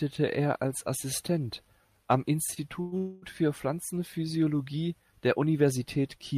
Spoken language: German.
er als Assistent am Institut für Pflanzenphysiologie der Universität